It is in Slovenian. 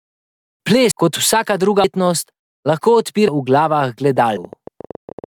Ples, kot vsaka druga umetnost, lahko odpira v glavah gledalcev.